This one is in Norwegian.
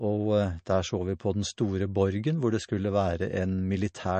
Og der så vi på den store borgen hvor det skulle være en militærtattoo.